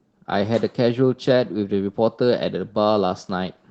I had a casual chat with the reporter at the bar last night